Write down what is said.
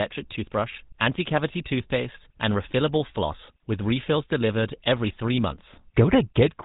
electric toothbrush, anti cavity toothpaste, and refillable floss with refills delivered every three months. Go to